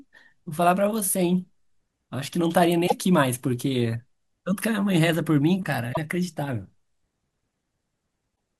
vou falar pra você, hein? Acho que não estaria nem aqui mais, porque tanto que a minha mãe reza por mim, cara, inacreditável.